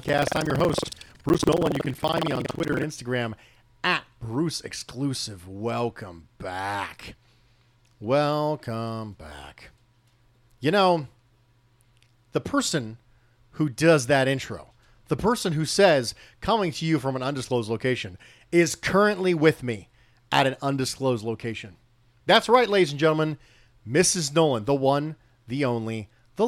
podcast. I'm your host, Bruce Nolan. You can find me on Twitter and Instagram at Bruce Exclusive. Welcome back. Welcome back. You know, the person who does that intro, the person who says, coming to you from an undisclosed location, is currently with me at an undisclosed location. That's right, ladies and gentlemen, Mrs. Nolan, the one, the only, the